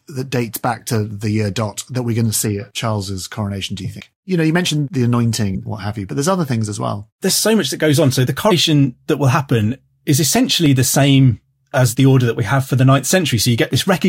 that dates back to the year dot that we're going to see at Charles's coronation, do you think? You know, you mentioned the anointing and what have you, but there's other things as well. There's so much that goes on. So the coronation that will happen is essentially the same as the order that we have for the ninth century. So you get this